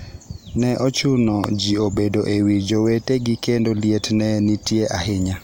Ne ochuno ji obedo e wi jowetegi kendo liet ne nitie ahinya.